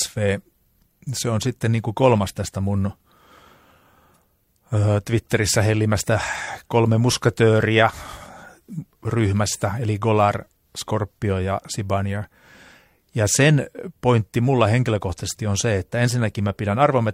SBSV, se on sitten niin kuin kolmas tästä mun ö, Twitterissä hellimästä kolme musketööriä ryhmästä, eli Golar, Scorpio ja Sibania. Ja sen pointti mulla henkilökohtaisesti on se, että ensinnäkin mä pidän